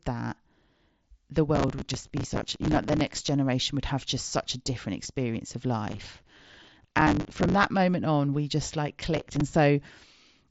that, the world would just be such, you know, the next generation would have just such a different experience of life. And from that moment on, we just like clicked. And so,